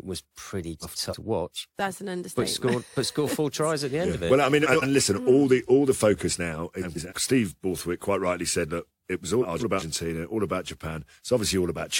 was pretty tough to watch. That's an understatement. But scored, but scored four tries at the end yeah. of it. Well, I mean, and listen, all hmm. the all the focus now is, and Steve Borthwick quite rightly said that it was all about Argentina, all about Japan. It's obviously all about